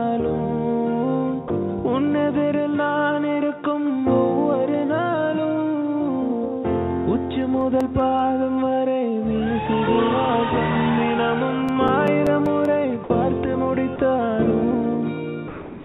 உன்னெதிரில் நான் இருக்கும் ஒவ்வொரு நாளும் உச்சி முதல் பாதம் வரை வீசுது ஆயிரம் முறை பார்த்து முடித்தாலும்